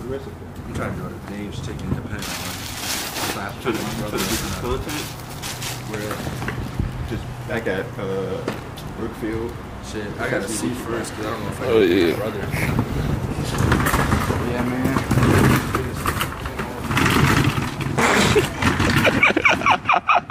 will recipe? I'm trying to go to Dave's Chicken Independent. Slap to the to the content. Where just back at uh Brookfield. Shit, I gotta see first because I don't know if I oh, can oh, yeah.